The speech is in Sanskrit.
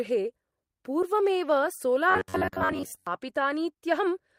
पूर्वमेव सोलार्फलकानि स्थापितानीत्यहं